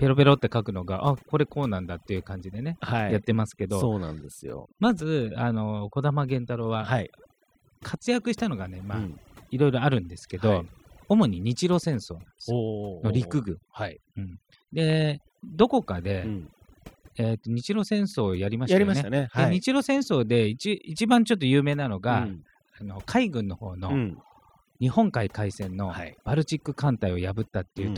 ペロペロって書くのがあこれこうなんだっていう感じでね、はい、やってますけどそうなんですよまずあの児玉源太郎は、はい、活躍したのがねまあ、うん、いろいろあるんですけど、はい、主に日露戦争なんですよの陸軍。はいうん、でどこかで、うえー、と日露戦争をやりましたよね。やりましたね、はい、日露戦争で一一番ちょっと有名なのが、うん、あの海軍の方の、日本海海戦のバルチック艦隊を破ったっていうと